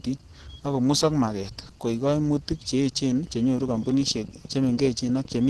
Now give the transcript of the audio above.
ak komosok maaget, koik koimutik che echen chenyoru kompunisiek che mengechen ak chemi